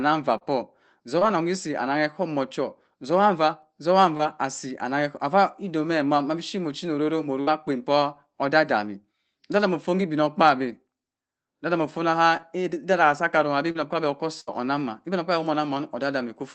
anna va po, ozum osi a ham e'komhom nwu cho, zoka fa, zoka, fa asi annan-ẹ ifa ido oku mẹ ma, man biphrit mo china ka orọrọh mọ oroyi akpen pa odana-odami, odaun-odami ofn mẹ ibinokpaabyi, odam-odami ofa ka idu-daha ibinokpaabyi oko sa onnan man, ibinokpadyi omo onnan man odum-odami ku fon